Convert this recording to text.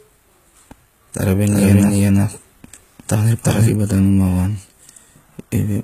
tara voen ei eaan a tavaan pa rak bata nam vuan. Eve